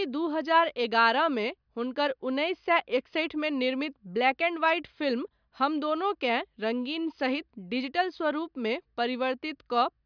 दू हजार एगारहमे हुनकर उन्नैस सए एकसठिमे निर्मित ब्लैक एन्ड वाइट फिल्म हम दोनोंकेँ रङ्गीन सहित डिजीटल स्वरुपमे परिवर्तित कऽ